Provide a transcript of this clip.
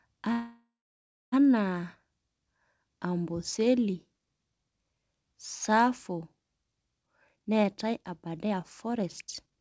anaa Amboseli, Tsavo, neatai sii Abadare forest,